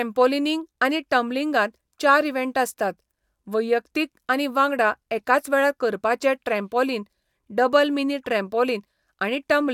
Trampolining आनी टम्बलिंगांत चार इव्हँट आसतात, वैयक्तीक आनी वांगडा एकाच वेळार करपाचें ट्रॅम्पॉलिन, डबल मिनी ट्रॅम्पॉलिन आनी टम्बलिंग.